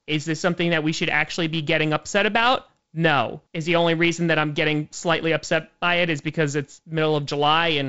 Is this something that we should actually be getting upset about? No. Is the only reason that I'm getting slightly upset by it is because it's middle of July and